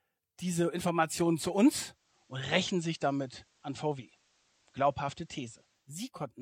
diese Informationen zu uns und rächen sich damit an VW. Glaubhafte These. Sie konnten